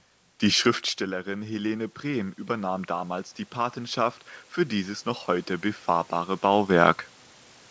Die Schriftstellerin Helene Brehm übernahm damals die Patenschaft für dieses noch heute befahrbare Bauwerk.